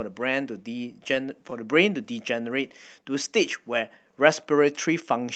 the brain to for the brain to degenerate to a stage where respiratory functions